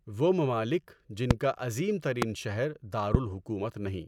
وہ ممالک جن کا عظیم ترین شہر دارالحکومت نہیں